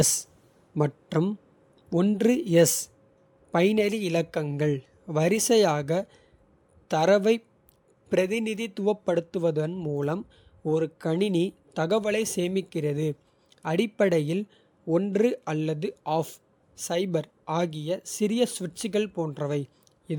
மற்றும் பைனரி இலக்கங்கள் வரிசையாக. தரவைப் பிரதிநிதித்துவப்படுத்துவதன் மூலம் ஒரு. கணினி தகவலைச் சேமிக்கிறது அடிப்படையில். அல்லது ஆஃப் ஆகிய சிறிய சுவிட்சுகள் போன்றவை.